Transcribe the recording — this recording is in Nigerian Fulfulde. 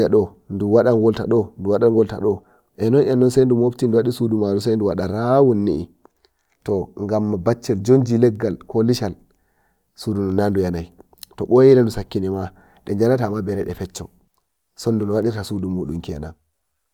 enon enon sai du motti sai du wada round ni to gam baccel jemni leggal ko lisal sudun nadu yanao to koyije du sakkinima de yana ta bare de pecco ma sundu no waɗir ta sudu mun kenan.